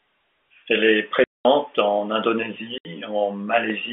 Elle est présente en Indonésie, en Malaisie,